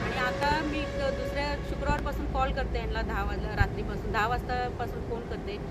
आणि आता मी दुसऱ्या शुक्रवारपासून कॉल करते यांना दहा वाजला रात्रीपासून दहा वाजतापासून फोन करते